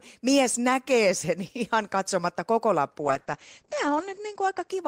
mies näkee sen ihan katsomatta koko lappua, että tämä on nyt niin kuin aika kivan